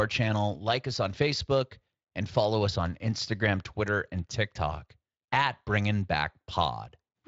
our channel, like us on Facebook, and follow us on Instagram, Twitter, and TikTok at Bringing Back Pod.